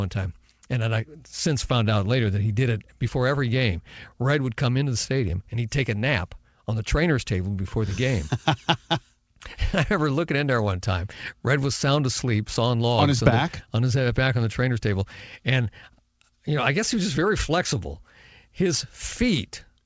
one time and then I since found out later that he did it before every game. Red would come into the stadium and he'd take a nap on the trainer's table before the game. I remember looking in there one time. Red was sound asleep, sawing logs on his on back, the, on his uh, back on the trainer's table, and you know I guess he was just very flexible. His feet